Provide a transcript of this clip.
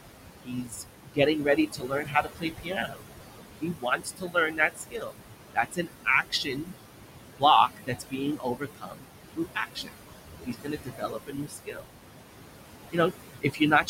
He's getting ready to learn how to play piano. He wants to learn that skill. That's an action block that's being overcome through action. He's going to develop a new skill. You know, if you're not